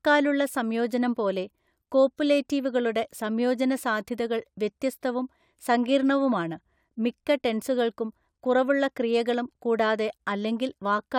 വാക്കാലുള്ള സംയോജനം പോലെ, കോപ്പുലേറ്റീവുകളുടെ സംയോജന സാധ്യതകൾ വ്യത്യസ്തവും സങ്കീർണ്ണവുമാണ്, മിക്ക ടെൻസുകൾക്കും കുറവുള്ള ക്രിയകളും കൂടാതെ/അല്ലെങ്കിൽ